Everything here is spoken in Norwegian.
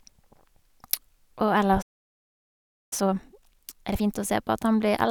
Og ellers så er det fint å se på at han blir eldre.